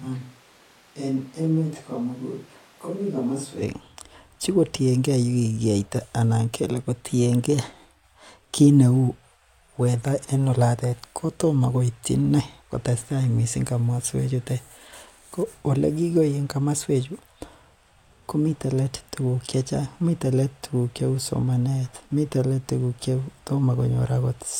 en emet komugul komi komoswek chekotienge yekikiyaita ala kotienge kit neu weather en olatet kotomokoityi inei kotestaa missing komoswe chutet ko ole kikoi en komoswechu komiten let tuguk chechang miten let tuguk cheu somanet, miten let tuguk cheu tomo konyor akot